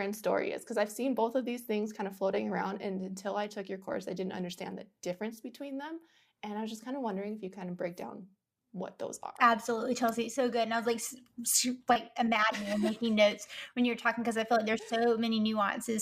brand story is, because I've seen both of these things kind of floating around, and until I took your course, I didn't understand the difference between them. And I was just kind of wondering if you kind of break down what those are. Absolutely, Chelsy, so good. And I was like, like imagining making notes when you're talking because I feel like there's so many nuances